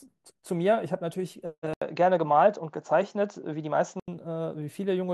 zu mir. Ich habe natürlich äh, gerne gemalt und gezeichnet, wie die meisten, äh, wie viele junge